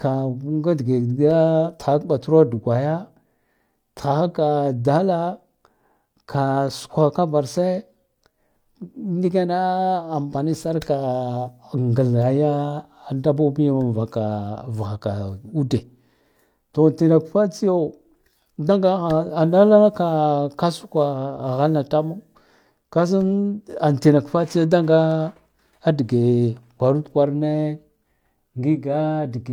“ka-ngadge tkhahak ɓatro dgwaya tkhahaka dala sukakavarsa amfani sar ka a ngha ya dabbobi "anvaghaka-vakak” ude to tinak fatsiyo dan gakha analaka a kasuka a ghalna tamo kasan a tenak fatsiya dan ga a dge kwarud kwarane ngiga dige